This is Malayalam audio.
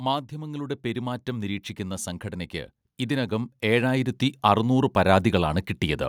മാധ്യമങ്ങളുടെ പെരുമാറ്റം നിരീക്ഷിക്കുന്ന സംഘടനയ്ക്ക് ഇതിനകം ഏഴായിരത്തി അറുന്നൂറ് പരാതികളാണ് കിട്ടിയത്